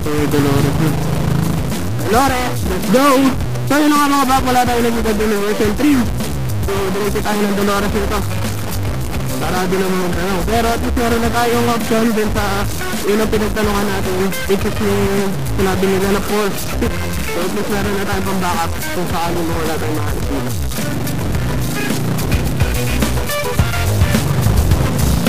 sa may Dolores na. Dolores, let's go! So yun na nga mga bab, wala tayo nakita doon ng version 3. So diretso tayo ng Dolores nito. Para doon naman magtanong. Pero at least meron na tayong option dun sa unang pinagtanungan natin which is yung sinabi nila na 4, 6, So at least meron na tayong pang backup kung sakali mawala tayong mahanap dito.